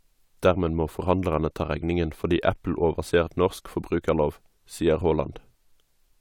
Dermed må forhandlerne ta regningen fordi Apple overser norsk forbrukerlov, sier Haaland.